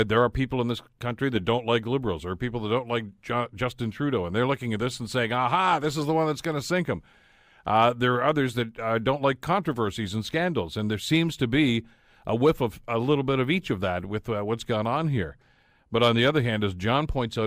There are people in this country that don't like liberals. There are people that don't like Justin Trudeau, and they're looking at this and saying, "Aha! This is the one that's going to sink him." there are others that don't like controversies and scandals, and there seems to be a whiff of a little bit of each of that with uh, what's gone on here. But on the other hand, as John points out